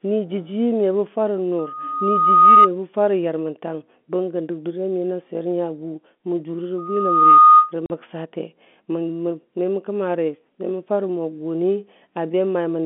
ni dəji me bə farə nur, ni dəyi mw ba farə yarməniang, bənga dəg dur da miyəng a swer nyayʊ, mən jʊrə bwiləmri rə məksate, mən kəmare, me mən furə mo yani a mai mən